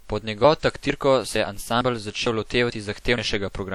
Pod njegovo taktirko se je ansambel začel lotevati zahtevnejšega